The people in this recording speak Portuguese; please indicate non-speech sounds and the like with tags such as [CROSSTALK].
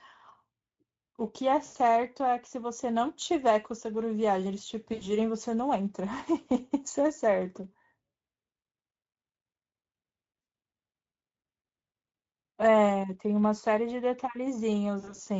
O que é certo é que se você não tiver com o seguro viagem, eles te pedirem, você não entra. [LAUGHS] Isso é certo. É, tem uma série de detalhezinhos assim,